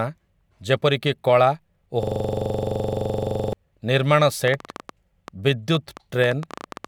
ଯେପରିକି କଳା ଓ ନିର୍ମାଣ ସେଟ୍‌, ବିଦ୍ୟୁତ ଟ୍ରେନ୍‌,